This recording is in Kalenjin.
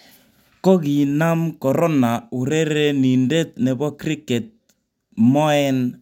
Kokinaam korona urerenindet nebo kriket Moeen